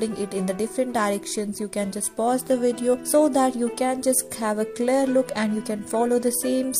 it in the different directions you can just pause the video so that you can just have a clear look and you can follow the same